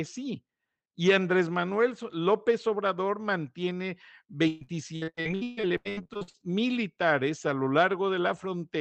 sí. Y Andrés Manuel López Obrador mantiene 27 mil elementos militares a lo largo de la frontera,